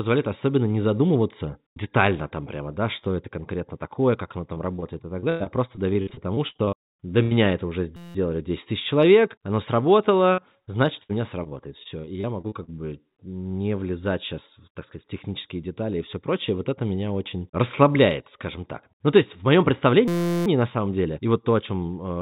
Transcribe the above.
позволяют особенно не задумываться детально там прямо, да, что это конкретно такое, как оно там работает и так далее, а просто довериться тому, что до меня это уже сделали 10 тысяч человек, оно сработало, значит, у меня сработает все, и я могу как бы не влезать сейчас, так сказать, в технические детали и все прочее, вот это меня очень расслабляет, скажем так. Ну, то есть, в моем представлении, на самом деле, и вот то, о чем э,